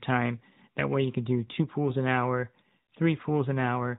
time. That way you can do two pools an hour, three pools an hour,